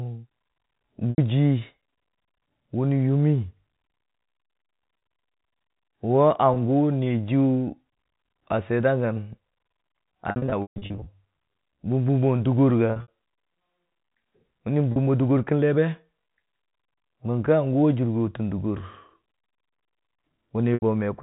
gʊji wʊ rə yʊmmi, wʊ hangʊ niiyʊ a swiyer da gəng a nəngnga wai jiwʊ bən bʊʊ mo doggor ga? məni bʊʊ mo dʊggor ki lebe, bəngki hangʊ a jɨrgo tən dʊggor, məni bo me